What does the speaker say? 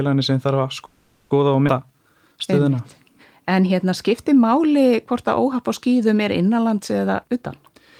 sem þarf að skoða og meta stöðuna Einmitt en hérna skipti máli hvort að óhapp á skýðum er innanlands eða utan?